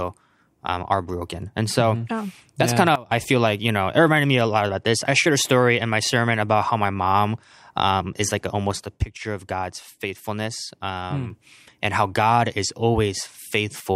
um, are broken. And so mm-hmm. oh. that's yeah. kind of, I feel like, you know, it reminded me a lot about this. I shared a story in my sermon about how my mom um, is like almost a picture of God's faithfulness. Um, mm and how God is always faithful